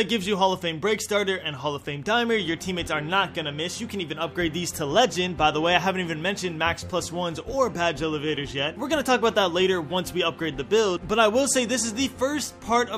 gives you Hall of Fame Break Starter and Hall of Fame Dimer. Your teammates are not gonna miss. You can even upgrade these to Legend. By the way, I haven't even mentioned Max Plus Ones or Badge Elevators yet. We're gonna talk about that later once we upgrade the build, but I will say this is the first part of